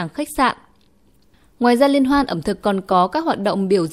khách sạn, Ngoài ra liên hoan ẩm thực còn có các hoạt động biểu diễn